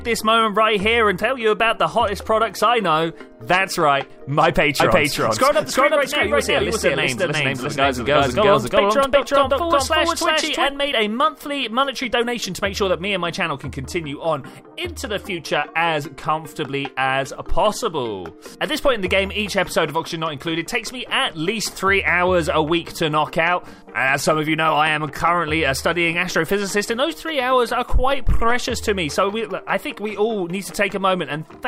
this moment right here and tell you about the hottest products I know. That's right, my Patrons. Scrolling up the screen right now, you will see a list of names, a list of names of the guys and girls that got along to patreon.com forward slash twitchi and made a monthly monetary donation to make sure that me and my channel can continue on into the future as comfortably as possible. At this point in the game, each episode of Oxygen Not Included takes me at least three hours a week to knock out. And as some of you know, I am currently uh, studying astrophysicist, and those three hours are quite precious to me. So we, I think we all need to take a moment and